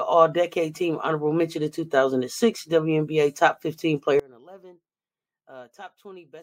All Decade Team honorable mention in 2006, WNBA Top 15 Player in 11, uh, Top 20 Best